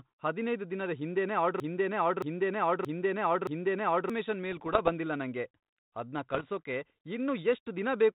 ಹದಿನೈದ್ ದಿನ ಹಿಂದೆನೇ ಆರ್ಡರ್ ಕನ್ಫರ್ಮೇಷನ್ ಮೇಲ್ ಕೂಡ ಬಂದಿಲ್ಲ ನಂಗೆ. ಅದ್ನ ಕಳ್ಸೋಕೆ ಇನ್ನೂ ಎಷ್ಟ್ ದಿನ ಬೇಕು